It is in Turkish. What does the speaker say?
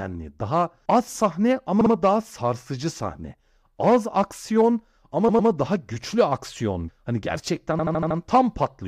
özenli, daha az sahne ama daha sarsıcı sahne. Az aksiyon ama daha güçlü aksiyon. Hani gerçekten tam patlıyor